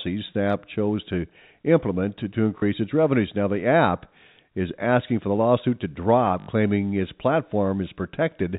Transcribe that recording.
Snap chose to implement to, to increase its revenues. Now, the app is asking for the lawsuit to drop, claiming its platform is protected